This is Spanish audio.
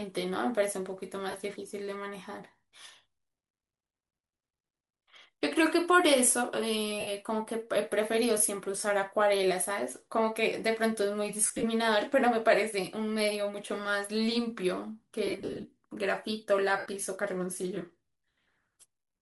¿no? Me parece un poquito más difícil de manejar. Yo creo que por eso, eh, como que he preferido siempre usar acuarela, ¿sabes? Como que de pronto es muy discriminador, pero me parece un medio mucho más limpio que el grafito, lápiz o carboncillo.